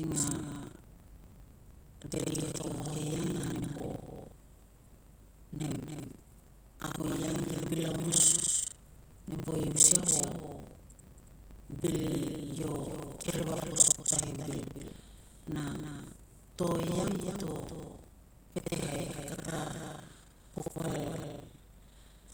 using a daddy koto wuak eiang a nempo nem ago eiang ri bil aungos nempo ius ia ko bil io keri vap posok ta ke bil na to eiang koto petekai parik kata pok val